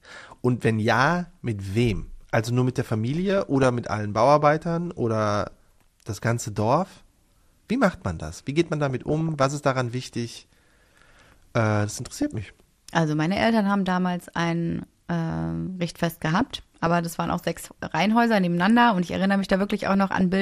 Und wenn ja, mit wem? Also nur mit der Familie oder mit allen Bauarbeitern oder das ganze Dorf? Wie macht man das? Wie geht man damit um? Was ist daran wichtig? Äh, das interessiert mich. Also meine Eltern haben damals ein äh, Richtfest gehabt aber das waren auch sechs Reihenhäuser nebeneinander und ich erinnere mich da wirklich auch noch an Bilder,